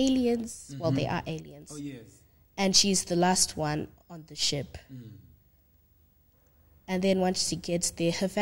aliens? Mm-hmm. Well, they mm-hmm. are aliens. Oh, yes. And she's the last one on the ship. Mm. And then once she gets there, her